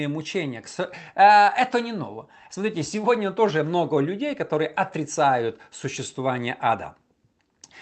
мучения. Э, это не ново. Смотрите, сегодня тоже много людей, которые отрицают существование ада.